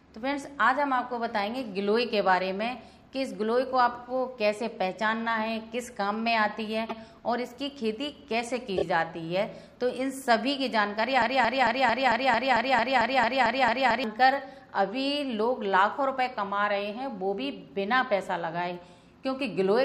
तो फ्रेंड्स आज हम आपको बताएँगे ग्लोई के बारे में कि इस ग्लोई को आपको कैसे पहचानना है किस काम में आती है और इसकी खेती कैसे की जाती है तो इन सभी की जानकारी कर अभी लोग लाखों रुपए कमा रहे हैं वो भी बिना पैसा लगाए क्योंकि ग्लोए